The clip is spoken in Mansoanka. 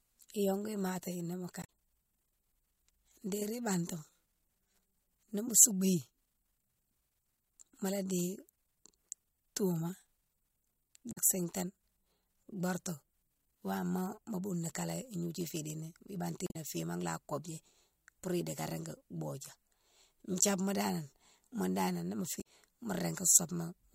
Yongou maté ni mo déri bantima ni mo souboughi mola déye touma sitane bortou wama mo bounikalé ignodiou fé déyine, ibantighi fima la koubiyé pour idika régui bodja, thiabma danan mounne danan nimo férimi mo régui sobe ni